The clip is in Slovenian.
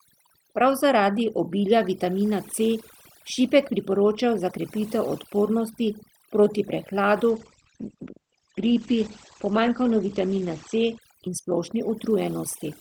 Prav zaradi obilja vitamina C šipek priporočajo za krepitev odpornosti, proti prehladu, gripi, pomanjkanju vitamina C in splošni utrujenosti.